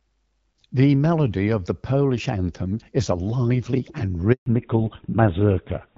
The melody of the Polish anthem is a lively and rhythmical mazurka.